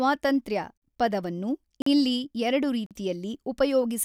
ಸ್ವಾತಂತ್ರ್ಯ ಪದವನ್ನು ಇಲ್ಲಿ ಎರಡು ರೀತಿಯಲ್ಲಿ ಊಪಯೋಗಿಸಬಹುದು.